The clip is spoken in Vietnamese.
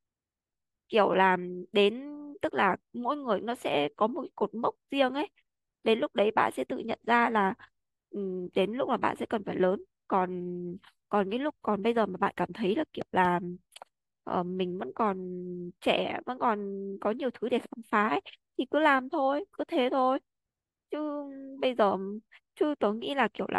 kiểu là đến tức là mỗi người nó sẽ có một cái cột mốc riêng ấy đến lúc đấy bạn sẽ tự nhận ra là ừm, đến lúc mà bạn sẽ cần phải lớn còn còn cái lúc còn bây giờ mà bạn cảm thấy là kiểu là ờ, mình vẫn còn trẻ vẫn còn có nhiều thứ để khám phá ấy, thì cứ làm thôi cứ thế thôi chứ bây giờ chứ tớ nghĩ là kiểu là